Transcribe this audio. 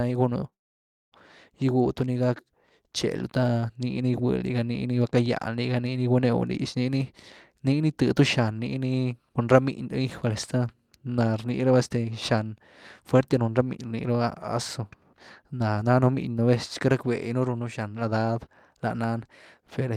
ná gunu, gygwyw tu nii gack txelu, the nii ni gygwy liga nii ni va ckayaan liga nii ni gigwynew dix, nii nii gitëdydú xán nini cun ra miny, ¡hijoles! The naa rni raba este xia´n fuertias run ra miny rnii raba ¡asu! Naa nanu miny nú vez quiety rack bee di un runu xán ra dád, ra nan, per